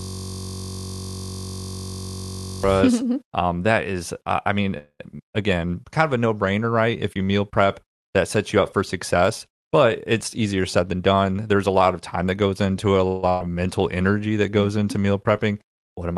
us um, that is uh, i mean again kind of a no-brainer right if you meal prep that sets you up for success but it's easier said than done there's a lot of time that goes into it a lot of mental energy that goes mm-hmm. into meal prepping what am